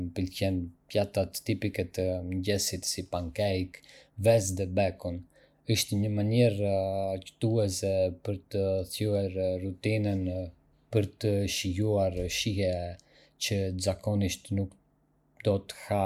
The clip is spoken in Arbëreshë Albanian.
më pëlqejnë pjatat tipike të mëngjesit, si pancake, vezë dhe bacon. Është një mënyrë argëtuese për të thyer rutinën dhe për të shijuar shije që zakonisht nuk do të ha